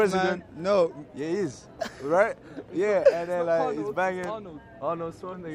president? Man. No. Yeah, he is. Right? yeah, and then like Arnold, he's banging. Arnold. Arnold Schwarzenegger,